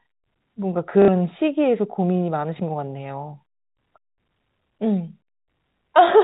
뭔가 그런 시기에서 고민이 많으신 것 같네요. 음.